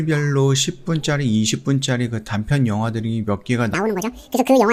인물별로 10분짜리, 20분짜리 그 단편 영화들이 몇 개가 나오는 거죠. 그래서 그 영화에서